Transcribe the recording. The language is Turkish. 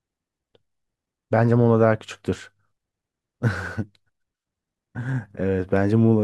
Bence Muğla daha küçüktür. Evet, bence Muğla.